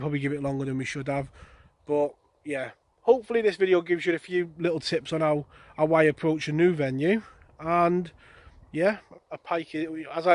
probably give it longer than we should have. But yeah, hopefully this video gives you a few little tips on how, how I approach a new venue. And yeah, a pike, as I